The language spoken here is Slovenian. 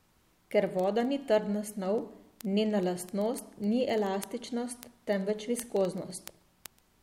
Ker voda ni trdna snov, nena lastnost ni elastičnost, temveč viskoznost.